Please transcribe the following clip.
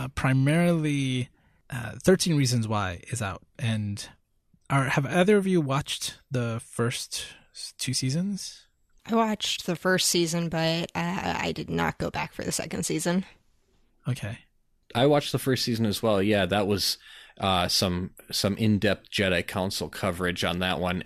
uh, primarily uh, 13 Reasons Why is out. And are have either of you watched the first two seasons? I watched the first season, but I, uh, I did not go back for the second season. Okay. I watched the first season as well. Yeah, that was uh, some some in depth Jedi Council coverage on that one,